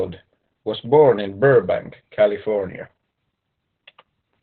was born in Burbank, California.